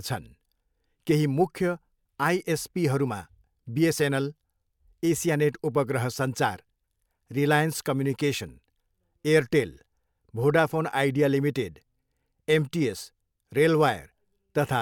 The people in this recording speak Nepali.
छन्, केही मुख्य आइएसपीहरूमा बिएसएनएल, एसियानेट उपग्रह सञ्चार, Reliance communication, Airtel, Vodafone Idea limited, MTS, RailWire तथा